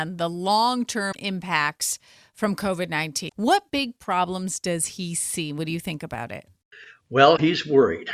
on the long term impacts from COVID 19. What big problems does he see? What do you think about it? Well, he's worried.